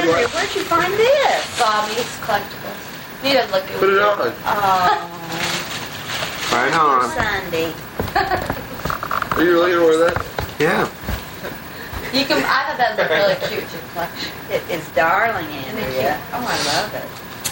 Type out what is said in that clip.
where'd you find this? Bobby's collectibles. Need to look at Put it on. Oh. All right, hold on. Are you really gonna wear that? Yeah. You can. I thought that looked really cute. Your collection. It is darling, Andrea. Oh, I love it.